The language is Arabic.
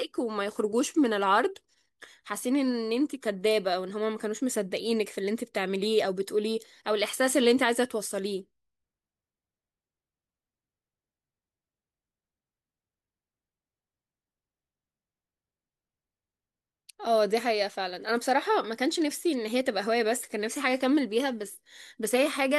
وما يخرجوش من العرض حاسين ان انت كدابة او ان هما ما كانوش مصدقينك في اللي انت بتعمليه او بتقوليه او الاحساس اللي انت عايزة توصليه اه دي حقيقة فعلا انا بصراحة ما كانش نفسي ان هي تبقى هواية بس كان نفسي حاجة اكمل بيها بس بس هي حاجة